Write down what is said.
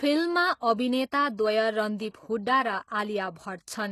फिल्ममा अभिनेताद्वय रणदीप हुड्डा र आलिया भट्ट छन्।